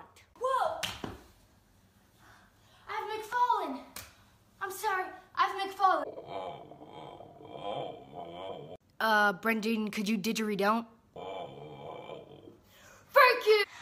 Whoa! I've McFallen. I'm sorry. I've McFallen. Uh, Brendan, could you didgeridoo? Thank you!